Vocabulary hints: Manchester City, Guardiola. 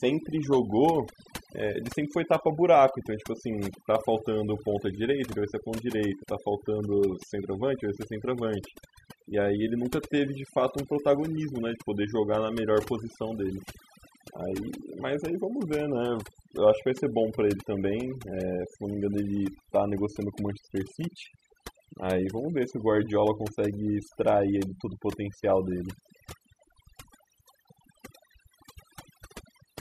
sempre jogou, é, ele sempre foi tapa-buraco. Então, tipo assim, tá faltando ponta direita, ele vai ser ponta direita, tá faltando centroavante, ele vai ser centroavante. E aí ele nunca teve de fato um protagonismo, né, de poder jogar na melhor posição dele. Aí, mas aí vamos ver, né? Eu acho que vai ser bom pra ele também. É, se não me engano, ele tá negociando com o Manchester City. Aí vamos ver se o Guardiola consegue extrair ali todo o potencial dele.